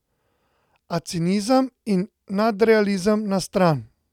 A cinizem in nadrealizem na stran!